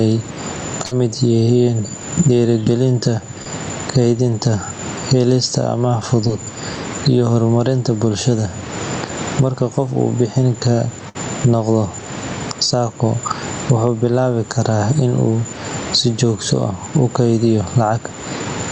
aay kamid yihiin diiri galinta, keedinta, helista amaah fudud iyo hor marinta bulshada, marka uu qofka bixin noqdo SACCO wuxuu bilaabi karaa inuu si joogta ah ukeediya lacag